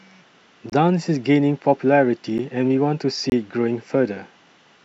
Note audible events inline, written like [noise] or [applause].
[noise] dance is gaining popularity and we want to see it growing further